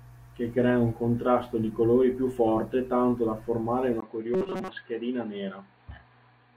Che crea un contrasto di colori più forte tanto da formare una curiosa mascherina nera.